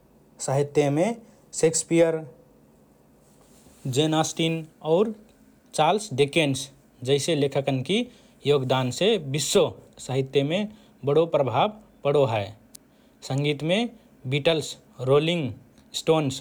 साहित्यमे Shakespeare, Jane Austen और Charles Dickens जैसे लेखकन्कि योगदानसे विश्व साहित्यमे बडो प्रभाव पडो हए । संगीतमे बीटल्स, रोलिंग स्टोन्स